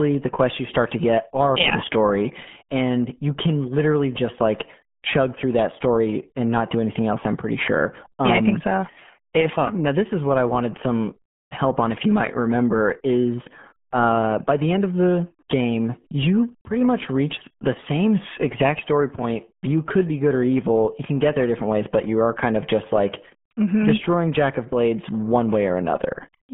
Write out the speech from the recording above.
the quests you start to get are yeah. for the story, and you can literally just like chug through that story and not do anything else. I'm pretty sure. Um, yeah, I think um, so. If huh. now this is what I wanted some help on, if you might remember, is uh, by the end of the game, you pretty much reach the same exact story point. You could be good or evil. You can get there different ways, but you are kind of just like mm-hmm. destroying Jack of Blades one way or another.